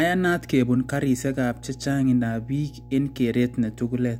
Mayanaat kebuun karisiekaab chaang�intaab biik en kereet netuugulet